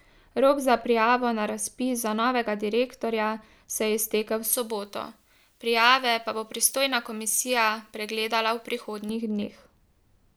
Rok za prijavo na razpis za novega direktorja se je iztekel v soboto, prijave pa bo pristojna komisija pregledala v prihodnjih dneh.